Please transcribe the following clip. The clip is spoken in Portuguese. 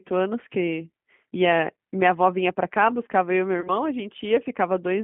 anos que ia, minha avó vinha pra cá, buscava eu e meu irmão, a gente ia, ficava dois